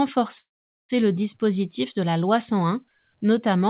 renforcer le dispositif de la loi 101, notamment